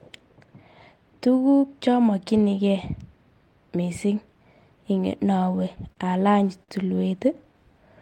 Tukuk chomokyinike mising inowe alany tulwet